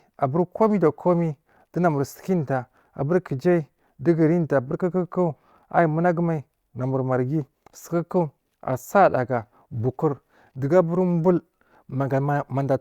abur komai da komai du namur suka diyya kujai du namur udiyya ayi mu nagu mai namur marghi koko asaridaga buhur dugu abur umbul mada a